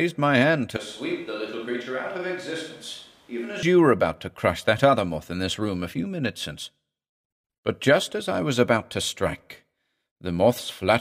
my hand to sweep the little creature out of existence, even as you were about to crush that other moth in this room a few minutes since. But just as I was about to strike, the moth's